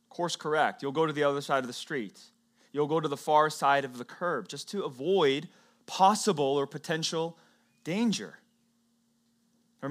course correct. You'll go to the other side of the street, you'll go to the far side of the curb just to avoid possible or potential danger. Or